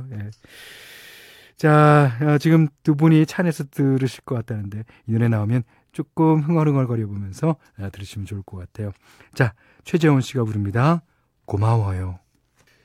예. 자, 어, 지금 두 분이 차 안에서 들으실 것 같다는데 이 노래 나오면 조금 흥얼흥얼거려 보면서 어, 들으시면 좋을 것 같아요. 자, 최재원 씨가 부릅니다. 고마워요.